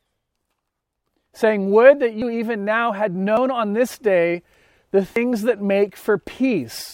saying, Would that you even now had known on this day the things that make for peace.